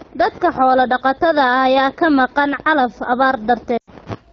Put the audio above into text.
Dadka xoola dhaqatada ah ayaa ka maqan calaf abaar darteed.